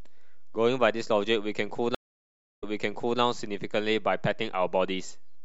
going by this logic we can cool down significantly by patting our bodies